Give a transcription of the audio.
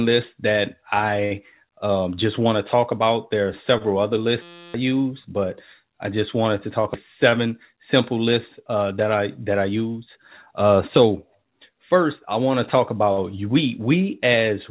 lists that I um, just want to talk about. There are several other lists use, but I just wanted to talk just seven simple lists uh, that I that I use. Uh, so first, I want to talk about we we as